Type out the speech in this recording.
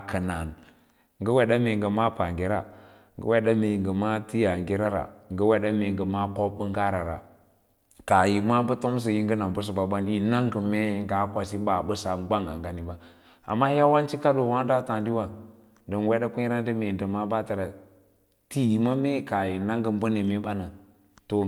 kanam nga wed mee nga maâ paaferea nga weda mee nga mas to yaagerra nga weda mee nga maa kobbanggara ra, kaah yi maǎ ba tomsa yi nga naban yi na nga mei nga kwasi baa ɓasaa gwang a ngani ba amma yawanxi kadoo wando a taadiwa ndan weda kwereěraâse mee nda maa baatəra tii mamee kaah yi na nga ə neme bang to rau